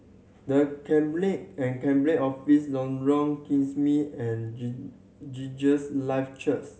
The Cabinet and Cabinet Office Lorong Kismis and Jesus Live Churchth